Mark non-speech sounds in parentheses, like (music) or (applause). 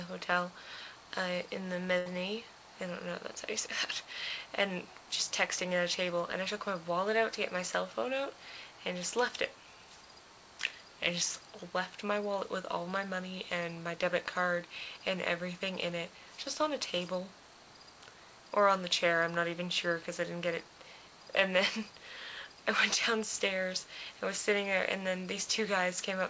the hotel, uh, in the mezzanine, I don't know if that's how you say that, (laughs) and just texting at a table, and I took my wallet out to get my cell phone out, and just left it. I just left my wallet with all my money and my debit card and everything in it, just on a table, or on the chair, I'm not even sure because I didn't get it, and then (laughs) I went (laughs) downstairs and was sitting there and then these two guys came up